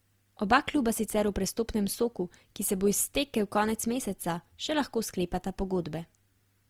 Oba kluba sicer v prestopnem soku, ki se bo iztekel konec meseca, še lahko sklepata pogodbe.